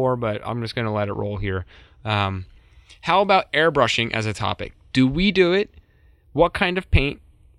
but I'm just going to let it roll here. Um, how about airbrushing as a topic? Do we do it? What kind of paint?